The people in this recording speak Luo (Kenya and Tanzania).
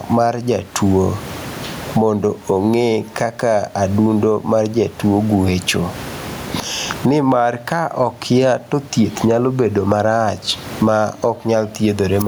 mar jatuo, mondo ong'e kaka adundo mar jatuo gwecho. Nimar ka okia to thieth nyalo bedo marach ma ok nyal thiedhore